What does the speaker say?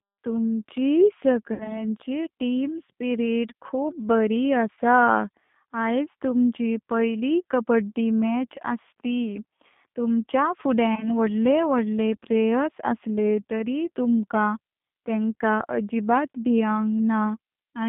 तुमची सगळ्यांची team spirit खूप बरी आसा। आयज तुमची पहली कब्बडी मॅच आासली। तुमच्या फुडया वोडले वोडले प्लेयर्स आासले तरीय तुमी तेंका अजीबात भीयेन्क ना